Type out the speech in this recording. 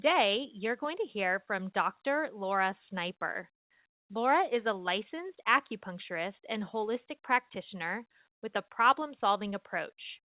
Today, you're going to hear from Dr. Laura Sniper. Laura is a licensed acupuncturist and holistic practitioner with a problem solving approach.